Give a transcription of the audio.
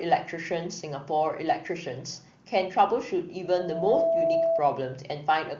Electrician Singapore electricians can troubleshoot even the most unique problems and find a